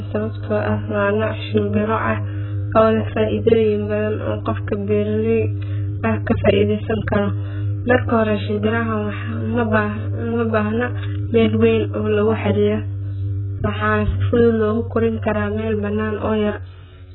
sababtoo ah waa nooc shimbiro ah oo leh faa’iidooyin badan oo qof beeraley ah ka faa’iideysan karo. Marka hore shimbirahan ma baahna meel weyn oo lagu xareeyo waxaana si fudud loogu kori karaa meel bannaan oo yar.